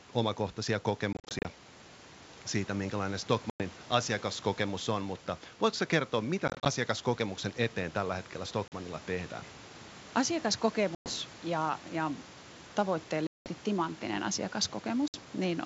omakohtaisia kokemuksia siitä, minkälainen Stockmanin asiakaskokemus on, mutta voitko kertoa, mitä asiakaskokemuksen eteen tällä hetkellä Stockmanilla tehdään? Asiakaskokemus ja, ja tavoitteellisesti timanttinen asiakaskokemus niin